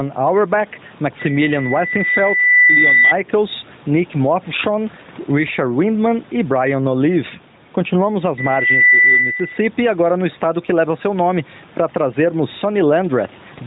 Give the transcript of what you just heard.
Auerbach, Maximilian Weissenfeld, Leon Michaels, Nick Moffshon, Richard Windman e Brian Olive. Continuamos às margens do rio Mississippi, agora no estado que leva seu nome, para trazermos Sonny Landreth,